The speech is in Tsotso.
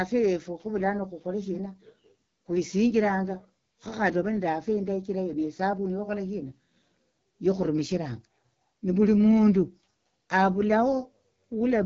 afia yefu khuvulano khukhole shina khwisinjiranga kha khandi ove nende afia indayi shichira nesavuni yokhola shina yokhurumishiranga novuli mundu avulaho